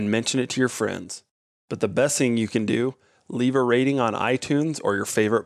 and mention it to your friends. But the best thing you can do, leave a rating on iTunes or your favorite